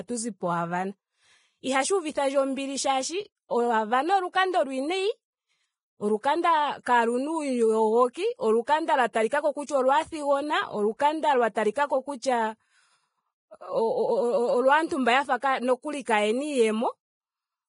zi po havana. ihashi uvithandje ombili shaashi o havana olukanda olwiinayi. olukanda kaalluna uuyogoki. olukanda lwa talikako kutya olwaathigona. olukanda lwa talikako kutya o- o- olwaantu mba yafa nokuli kaayena iiyemo.